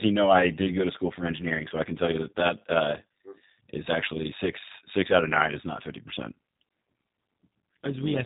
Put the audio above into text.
you know, I did go to school for engineering, so I can tell you that that uh, is actually six six out of nine is not fifty percent. As we are